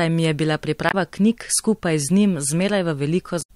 mi je bila priprava knjig skupaj z njim zmeraj v veliko